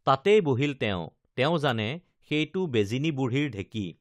তাতেই বহিল তেওঁ তেওঁ জানে সেইটো বেজিনী বুঢ়ীৰ ঢেঁকী